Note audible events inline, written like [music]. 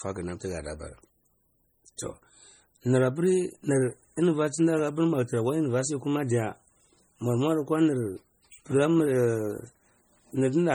difagu nam tiga baa. Toh [hesitation] nir apir… nir tira akwa university kuma diya magmur akwa nir [hesitation] mur akwa nir… nam tida